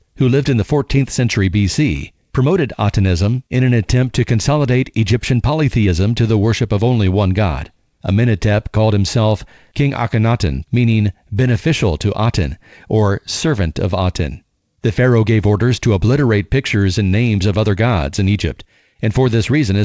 who lived in the 14th century BC, promoted Atenism in an attempt to consolidate Egyptian polytheism to the worship of only one god. Amenhotep called himself King Akhenaten, meaning beneficial to Aten, or servant of Aten. The pharaoh gave orders to obliterate pictures and names of other gods in Egypt, and for this reason is